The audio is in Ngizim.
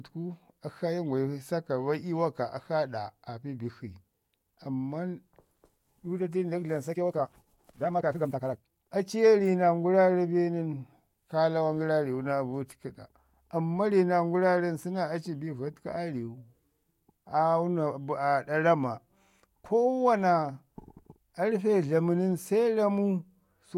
təku akshi aa ye ngwayi saka bai ii waka bai akshi aa ɗa aa pi bikshi. Amman ɗuutatin ndak dlama sake waka, daaman kaakə gam takarak, aci ye rin naa nguwaru bi nən, ka lawan gəri aa riwu naa butkə na amman ri naa ngurarun səna aci bi vatku aa riwu, aa wuna aa ɗa rama, ko wana ƙarpe dlamu nən se ramu,